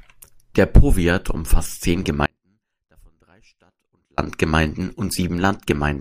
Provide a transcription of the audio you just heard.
Der Powiat umfasst zehn Gemeinden, Stadt-und-Land-Gemeinden und sieben Landgemeinden.